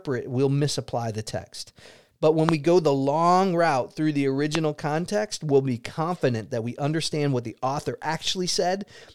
we'll misapply the text. But when we go the long route through the original context, we'll be confident that we understand what the author actually said